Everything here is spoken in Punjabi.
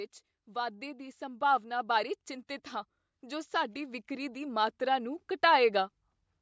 ਵਿੱਚ ਵਾਧੇ ਦੀ ਸੰਭਾਵਨਾ ਬਾਰੇ ਚਿੰਤਤ ਹਾਂ ਜੋ ਸਾਡੀ ਵਿਕਰੀ ਦੀ ਮਾਤਰਾ ਨੂੰ ਘਟਾਏਗੀ।